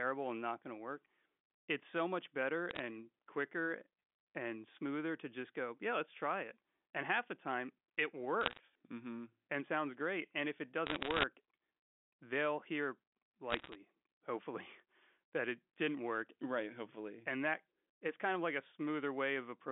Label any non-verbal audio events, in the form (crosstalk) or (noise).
terrible and not going to work it's so much better and quicker and smoother to just go, yeah, let's try it. And half the time, it works mm-hmm. and sounds great. And if it doesn't work, they'll hear likely, hopefully, (laughs) that it didn't work. Right, hopefully. And that it's kind of like a smoother way of